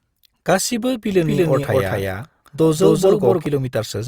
गासिबो बिलोनि अरथाइया 600 बर्ग किल'मीटारसो